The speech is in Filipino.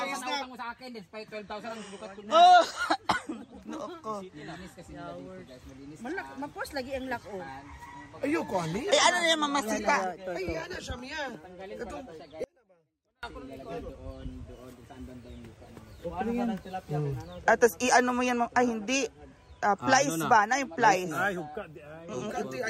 ba isna? Ang sa akin, despite 12,000 ang sukat ko na. Oh! Nook ko. Malinis kasi nila dito guys, malinis. Malak, mapos lagi ang lako. Oh. Ayo ko ani. Ay ano yung mamasita. Ay ana siya miya. Ito, ako rin ko. Doon, doon, saan banda yung lupa. Ano ka ng tilapia? Mm. At ah, tas i-ano mo yan, ay hindi uh, plies ano ba? Na yung plies. Ay, hukat! Ay